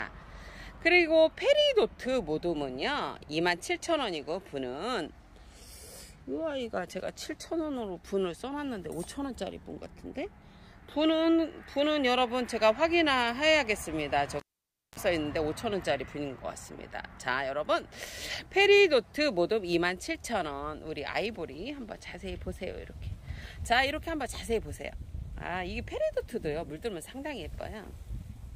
그리고 페리도트 모둠은요 27,000원이고 분은 이 아이가 제가 7,000원으로 분을 써놨는데 5,000원짜리 분 같은데 분은 분은 여러분 제가 확인해야겠습니다 저긴 써있는데 5,000원짜리 분인 것 같습니다 자 여러분 페리도트 모두 27,000원 우리 아이보리 한번 자세히 보세요 이렇게 자 이렇게 한번 자세히 보세요 아 이게 페리도트도요 물들면 상당히 예뻐요